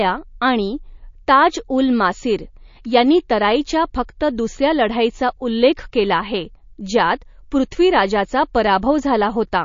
आणि ताज उल मासीर यांनी तराईच्या फक्त दुसऱ्या लढाईचा उल्लेख केला आहे, ज्यात पृथ्वीराजाचा पराभव झाला होता.